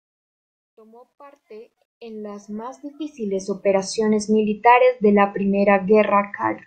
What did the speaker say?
Tomó parte en las más difíciles operaciones militares de la Primera Guerra